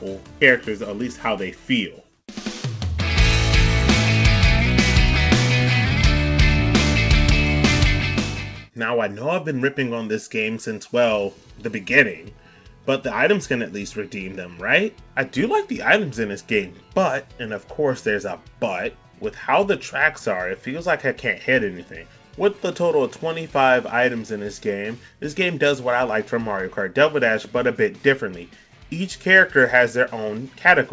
characters, at least how they feel. Now, I know I've been ripping on this game since, well, the beginning, but the items can at least redeem them, right? I do like the items in this game, but, and of course there's a but, with how the tracks are, it feels like I can't hit anything. With the total of 25 items in this game, this game does what I liked from Mario Kart Double Dash, but a bit differently. Each character has their own category,